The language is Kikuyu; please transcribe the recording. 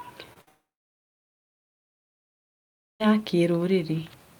ya kĩrũrĩrĩ.